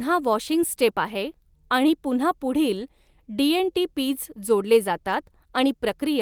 पुन्हा वॊशिंग स्टेपआहे आणि पुन्हा पुढील डी एन टी पीज जोडले जातात आणि प्रक्रिया